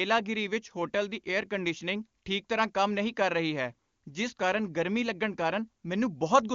ਯੇਲਾਗਿਰੀ ਵਿੱਚ ਹੋਟਲ ਦੀ air conditioning ਠੀਕ ਤਰ੍ਹਾਂ ਕੰਮ ਨਹੀਂ ਕਰ ਰਹੀ ਹੈ ਜਿਸ ਕਾਰਨ ਗਰਮੀ ਲੱਗਣ ਕਾਰਨ ਮੈਨੂੰ ਬਹੁਤ